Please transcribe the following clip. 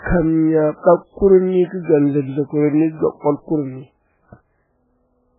kamnya mdakurini ƙiga thinthi kurini ga ulkurini.